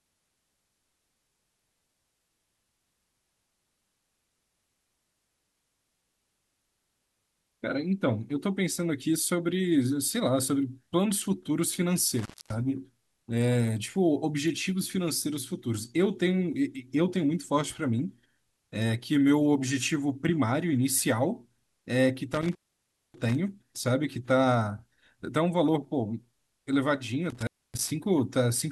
Cara, então, eu tô pensando aqui sobre, sei lá, sobre planos futuros financeiros, sabe? É, tipo, objetivos financeiros futuros. Eu tenho, eu tenho muito forte pra mim, é, que meu objetivo primário, inicial, é quitar tenho, sabe? Que tá, tá um valor, pô, elevadinho 5, tá